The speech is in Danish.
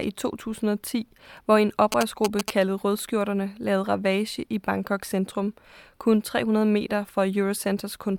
i 2010, hvor en oprørsgruppe kaldet Rødskjorterne lavede ravage i Bangkok centrum, kun 300 meter fra Eurocenters